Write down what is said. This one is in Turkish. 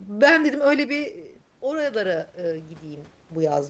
Ben dedim öyle bir e, oralara e, gideyim bu yaz diyorum.